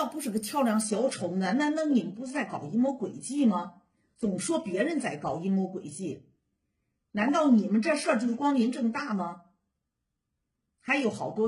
不是个跳梁小丑吗？难道你们不是在搞阴谋诡计吗？总说别人在搞阴谋诡计，难道你们这事儿就是光明正大吗？还有好多